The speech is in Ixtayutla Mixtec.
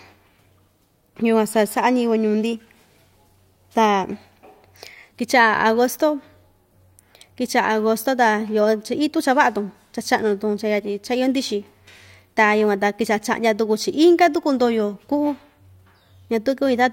yukuan saa saꞌa ñiyɨvɨ ñuu‑ndi ta kichaꞌa agosto kichaꞌa agosto ta yoou itu cha vaꞌa‑tun cha chaꞌnu‑tun cha yatyin cha iyo ndɨxɨ ta yukuan kichaꞌa chaꞌndya tuku‑chi inka tuku ndoyo kuꞌu ña tuu kɨvɨ ndɨtatu‑ch